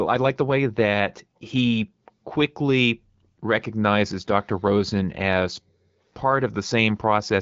I like the way that he quickly recognizes Dr. Rosen as part of the same process